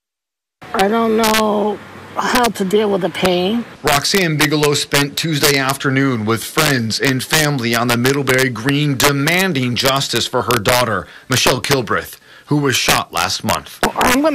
I don't know how to deal with the pain. Roxanne Bigelow spent Tuesday afternoon with friends and family on the Middlebury Green demanding justice for her daughter, Michelle Kilbreth who was shot last month. Well, I'm going